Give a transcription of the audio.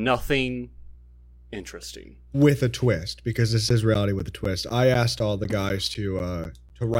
nothing interesting with a twist because this is reality with a twist. I asked all the guys to uh to write